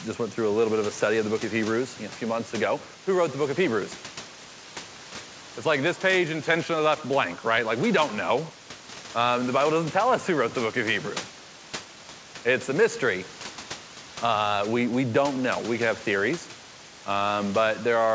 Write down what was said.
just went through a little bit of a study of the book of Hebrews you know, a few months ago, who wrote the book of Hebrews? It's like this page intentionally left blank, right? Like we don't know. Um, the Bible doesn't tell us who wrote the book of Hebrews. It's a mystery. Uh, we, we don't know. We can have theories, um, but there are